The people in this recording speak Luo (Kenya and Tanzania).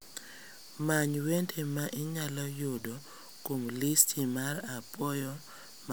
Many wende ma inyalo yudo kuom listi mar apuoyo ma